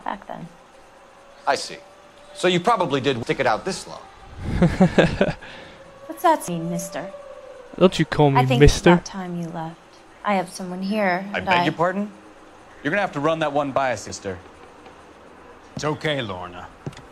back then. I see. So you probably did stick it out this long. What's that mean, mister? Don't you call me I think mister? It's about time you left. I have someone here. I beg I... your pardon? You're gonna have to run that one by us sister. It's okay, Lorna.